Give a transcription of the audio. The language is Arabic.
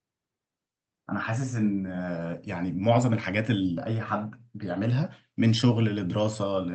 انا حاسس ان آه، يعني معظم الحاجات اللي اي حد بيعملها من شغل لدراسه